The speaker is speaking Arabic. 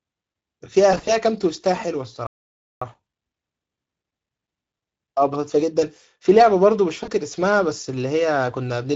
فيها فيها كام تويستاية حلوه الصراحه اه اتبسطت فيها جدا في لعبه برضو مش فاكر اسمها بس اللي هي كنا